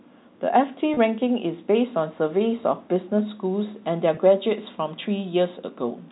the F T ranking is based on surveys of business schools and their graduates from three years ago